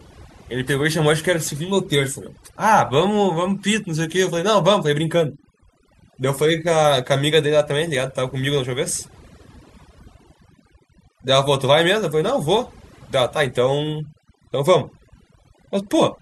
Ele pegou e chamou, acho que era segunda ou terça, meu. Ah, vamos, vamos pito, não sei o quê. Eu falei, não, vamos, falei brincando. Daí eu falei com a, com a amiga dele lá também, tá ligado? Tava comigo na última vez. Dela falou, tu vai mesmo? Eu falei, não, vou. Dela, tá, então. Então vamos. Mas, pô,